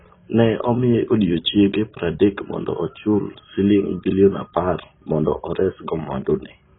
Ne omiye odiechienge pradek mondo ochul siling' bilion apar mondo oresgo mwandune.